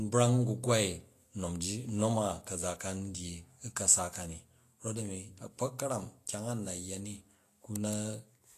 brang gugwai nom ji nom a ka̱za ka ndyyi u̱ ka̱za kani rot a̱mi a̱kpak ka̱ram kyang a n na yya ni kuna